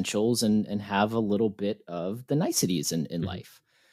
essentials and and have a little bit of the niceties in in mm-hmm. life.